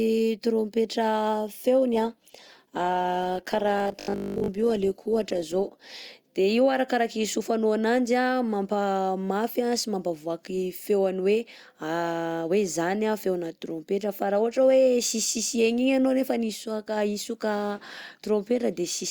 trompetra feony kara tandrok'omby io aleko ohatra zao de io arakaraky itsofanao ananjy mampa mafy sy mampivoaky feony hoe zany a feona trompetra fa raha ohatra hoe itsitsitsitsy egna igny anao nefa hitsoaka hitsoka trompetra de tsisy